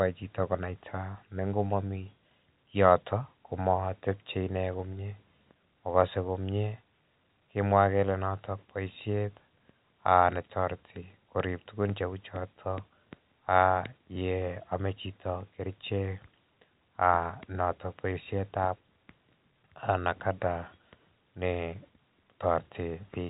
naita Kioto komagase komie. Kemwae kele boisiet netareti korib tugun choton ak ye ame chito kerichek ko boishet tab nagata ne toreti bik